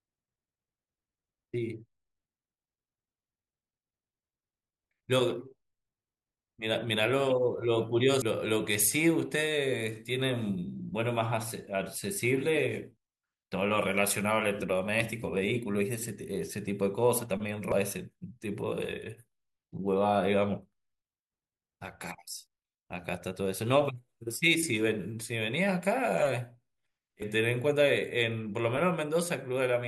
Sí. Lo, mira, mira lo, lo curioso, lo, lo que sí ustedes tienen, bueno, más ace- accesible, todo lo relacionado a electrodomésticos, vehículos y ese, ti- ese tipo de cosas, también ropa, ese tipo de huevada, digamos. Acá, acá está todo eso. No, pero sí, si, ven, si venías acá. Eh, tener en cuenta que en, por lo menos en Mendoza, Club de la